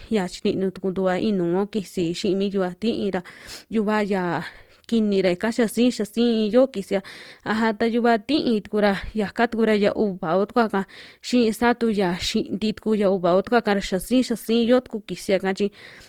ya chinu tukuntua ya inuu kisi xii mi yuva ti'í ra yuva ya kini ra ika xia sii, xia sii yoo kusia, aja ta yuva ti'í tuku ra yaka tuku ra ya uuva ku tukua, xii satuya xinti tuku ya uuva utukua ka ra xia sii, xia sii yoo tuku kisia'ka chi